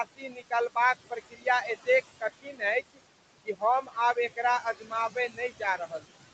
राशि निकालबाक प्रक्रिया एतेक कठिन अछि कि हम आब एकरा अजमाबय नहि जा रहल छी।